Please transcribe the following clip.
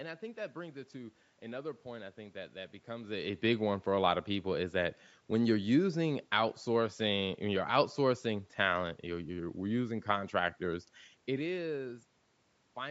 And I think that brings it to another point. I think that that becomes a, a big one for a lot of people is that when you're using outsourcing, when you're outsourcing talent, you're, you're we're using contractors, it is